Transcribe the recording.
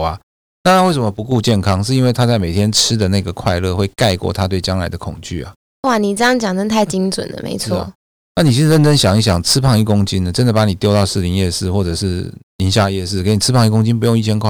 啊。那他为什么不顾健康？是因为他在每天吃的那个快乐会盖过他对将来的恐惧啊。哇，你这样讲真太精准了，没错。那你其实认真想一想，吃胖一公斤呢，真的把你丢到士林夜市或者是宁夏夜市，给你吃胖一公斤，不用一千块